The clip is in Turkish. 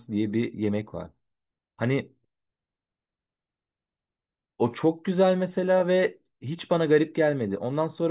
diye bir yemek var. Hani o çok güzel mesela ve hiç bana garip gelmedi. Ondan sonra